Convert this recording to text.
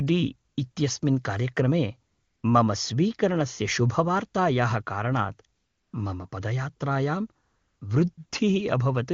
D. इत्यस्मिन् कार्यक्रमे मम स्वीकरणस्य शुभवार्तायाः कारणात् मम पदयात्रायां वृद्धिः अभवत्।